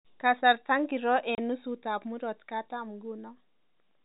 Kasarta ingiro eng nusutab murot katam nguno